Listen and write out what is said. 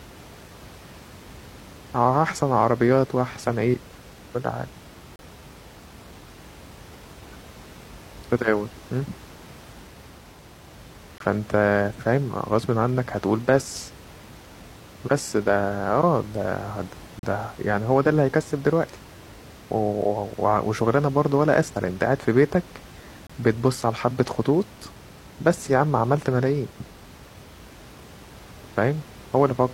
ع- أحسن عربيات وأحسن ايه كل حاجة تداول م? فأنت فاهم غصب عنك هتقول بس بس ده اه ده ده يعني هو ده اللي هيكسب دلوقتي و- و- وشغلانة برضو ولا أسهل أنت قاعد في بيتك بتبص على حبة خطوط بس يا عم عملت ملايين فاهم هو اللي